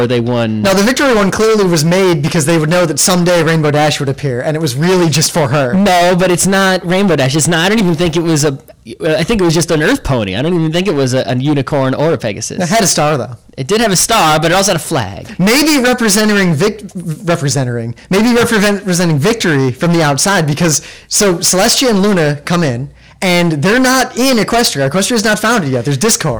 they won. Now the victory one clearly was made because they would know that someday Rainbow Dash would appear, and it was really just for her. No, but it's not Rainbow Dash. It's not. I don't even think it was a I think it was just an Earth pony. I don't even think it was a, a, unicorn or a Pegasus. It had a star though. It did have a star, but it also had a flag. Maybe representing vic- representing maybe representing victory from the outside because so Celestia and Luna come in and they're not in Equestria. Equestria is not founded yet. There's discord.